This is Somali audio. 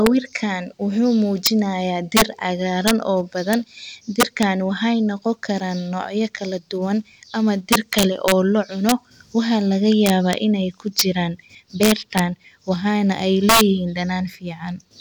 Sawirkaan wuxuu muujinayaa dir cagaaran oo badan. Dirkaan waxaan noqon karaan noocyo kala duwan ama dir kale oo locuno. Waxaan laga yaabaa in ay ku jiraan beertaan. Wuxaana ay leeyihiin dhanan fiican.